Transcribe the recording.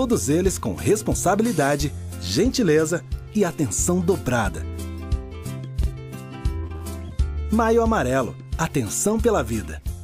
todos eles com responsabilidade, gentileza e atenção dobrada. Maio Amarelo Atenção pela Vida.